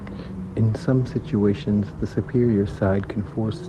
In some situations the superior side can force